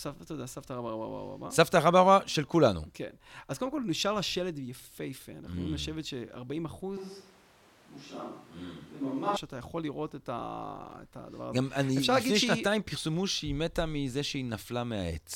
סבתא, אתה יודע, סבתא רבה רבה רבה רבה. סבתא רבה רבה של כולנו. כן. אז קודם כל, נשאר לה שלד יפהפה. אנחנו mm. לשבת ש-40 אחוז מושלם. Mm. זה ממש, אתה יכול לראות את, ה, את הדבר הזה. גם אני, לפני שנתיים פרסמו שהיא מתה מזה שהיא נפלה מהעץ.